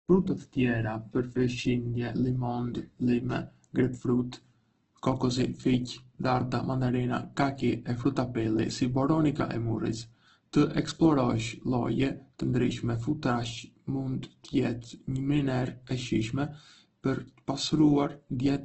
Fruta të tjera përfshijndë limondë, lime, grepfrutë, kokosi, fiq, dardha, mandarina, kaki, e fruta pylli si boronica e murriz. Të eksplorosh lloje të ndryshme frutash mund të jetë një mënyrë e shijshme për të pasuruar dietën